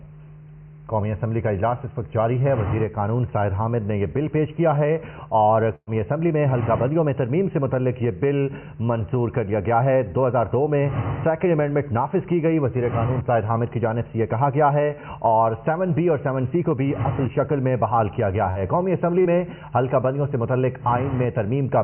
قومی اسمبلی کا اجلاس اس وقت جاری ہے وزیر قانون سائر حامد نے یہ بل پیش کیا ہے اور قومی اسمبلی میں حلقہ بندیوں میں ترمیم سے متعلق یہ بل منظور کر لیا گیا ہے دو ہزار دو میں سیکنڈ امینڈمنٹ نافذ کی گئی وزیر قانون سائر حامد کی جانب سے یہ کہا گیا ہے اور سیون بی اور سیون سی کو بھی اصل شکل میں بحال کیا گیا ہے قومی اسمبلی میں حلقہ بندیوں سے متعلق آئین میں ترمیم کا